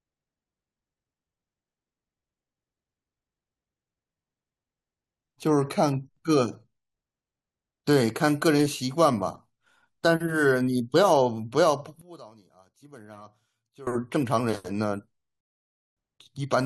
就是看个，对，看个人习惯吧。但是你不要不要误导你啊，基本上就是正常人呢，一般